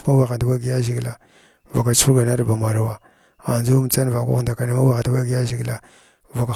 man haɗav da ya ʒhigala vaka chuhurgan ba marawaa adʒu in mitsan vakmah ndakwani maba haɗan vut haɗga da yaʒhigila vaka